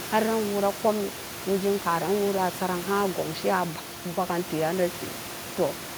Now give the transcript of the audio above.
ar e woo raa a saren e gonsi baken tee an nee tee